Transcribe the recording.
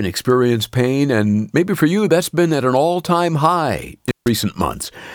and experience pain, and maybe for you, that's been at an all time high recent months.